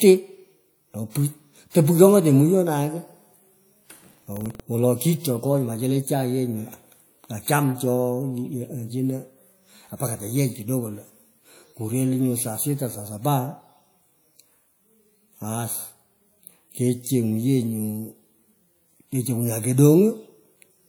apun, tobighyongote muyonae ko awoi wolo kityokoi, nyu achi le chai ye nye okyam chei chino, aa mpaka toyech kidogo lo kuretei, nyu sao sito, soa sapa, aas kechenyu ye nyu kechenglu nya kedongiu